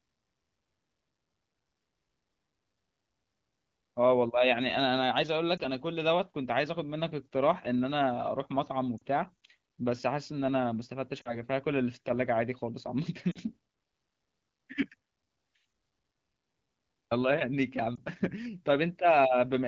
اه والله يعني انا انا عايز اقول لك انا كل دوت كنت عايز اخد منك اقتراح ان انا اروح مطعم وبتاع بس حاسس ان انا ما استفدتش حاجه فيها كل اللي في التلاجة عادي خالص عامه الله يهنيك يا عم طب انت بما